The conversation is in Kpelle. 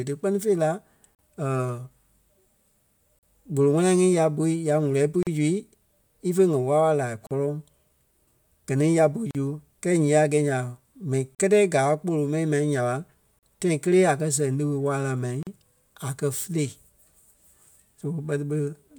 ti kpɛ́ni fêi la kpolo ŋwana ŋí ya bui ya ŋ̀úlɔi pui zui ífe ŋ̀ɔ wála-wala laa kɔlɔŋ. Gɛ ni ya bu zu kɛɛ nyii ya gɛi nya ɓa, m̀ɛnii kɛtɛi gaa kpolo mɛni mɛi nya ɓa, tãi kélee a kɛ̀ sɛŋ líɓi waa la mai a kɛ̀ fî-le. So bɛ ti ɓé